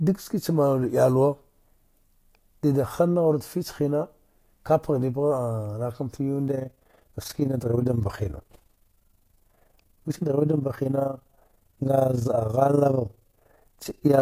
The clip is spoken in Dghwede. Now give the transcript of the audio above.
duk sikina cha mana wude iyelwa dida hnari wude fte fici hina, ka phadi phanata yuwe ndi sikina dhe wude da mba hina wiski dhe wude da mba ghina a zida halnavaci iyelwa